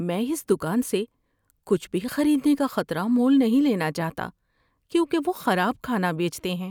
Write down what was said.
میں اس دکان سے کچھ بھی خریدنے کا خطرہ مول نہیں لینا چاہتا کیونکہ وہ خراب کھانا بیچتے ہیں۔